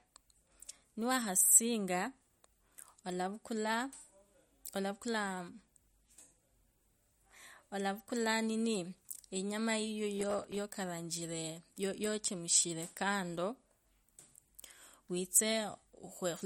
Nawakhasinga ohvukhula olavukula ninii, olavukula inyima yiyo oyire kando, witse,